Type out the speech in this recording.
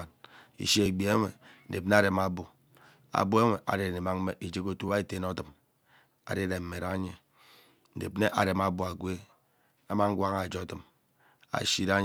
ishi egbenwe inep nna arem abu, abu nwe ari nnimang mme igee otuo wee ari tene odum ari rem me ranye inep nna arem abu agwee annang gwangha ajee odum ashirenyewe